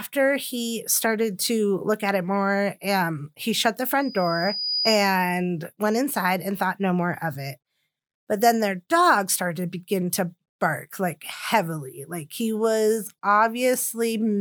after he started to look at it more, um, he shut the front door and went inside and thought no more of it. But then their dog started to begin to bark like heavily. Like he was obviously